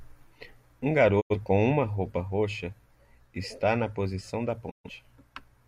Um garoto com uma roupa roxa está na posição da ponte.